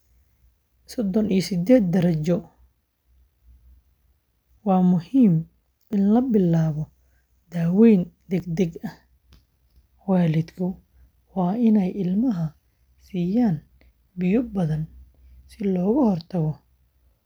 sodhoon iyo sideed darajo, waa muhiim in la bilaabo daaweyn degdeg ah. Waalidku waa inay ilmaha siiyaan biyo badan si looga hortago